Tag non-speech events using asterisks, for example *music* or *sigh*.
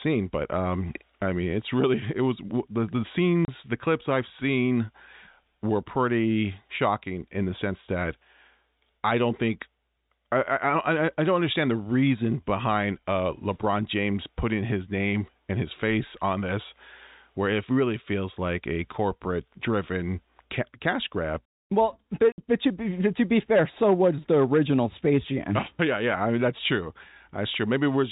seen but um i mean it's really it was the, the scenes the clips i've seen were pretty shocking in the sense that i don't think I, I, I don't understand the reason behind uh, LeBron James putting his name and his face on this, where it really feels like a corporate driven ca- cash grab. Well, but but to be, to be fair, so was the original Space Jam. Oh, *laughs* yeah, yeah. I mean, that's true. That's true. Maybe we're